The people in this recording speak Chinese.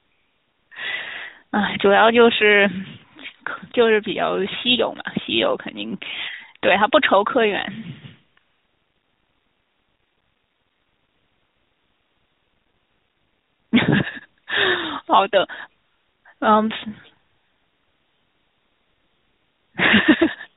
哎，主要就是就是比较稀有嘛，稀有肯定对他不愁客源。好的，嗯，